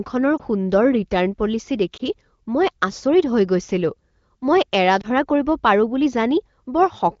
দোকানখনৰ সুন্দৰ return policy দেখি মই আচৰিত হৈ গৈছিলোঁ মই এৰা ধৰা কৰিব পাৰোঁ বুলি জানি বৰ সকাহ